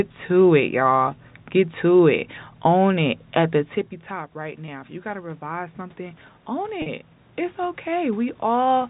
to it, y'all. Get to it. Own it at the tippy top right now. If you got to revise something, own it. It's okay. We all